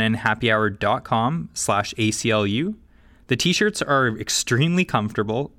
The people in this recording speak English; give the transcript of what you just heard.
frontendhappyhour.com slash ACLU. The t shirts are extremely comfortable